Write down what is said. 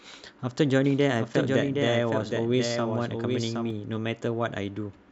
after joining them I felt that there was always someone accompanying me no matter what I do